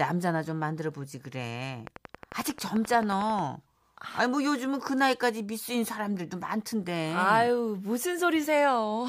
남자나 좀 만들어 보지 그래. 아직 젊잖아. 아니 뭐 요즘은 그 나이까지 미스인 사람들도 많던데. 아유 무슨 소리세요.